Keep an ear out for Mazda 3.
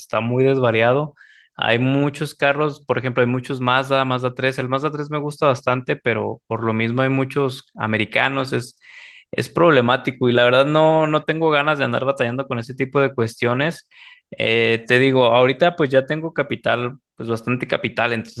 está muy desvariado. Hay muchos carros, por ejemplo, hay muchos Mazda, Mazda 3. El Mazda 3 me gusta bastante, pero por lo mismo hay muchos americanos, es, es problemático y la verdad no, no tengo ganas de andar batallando con ese tipo de cuestiones. Eh, te digo, ahorita pues ya tengo capital, pues bastante capital, entonces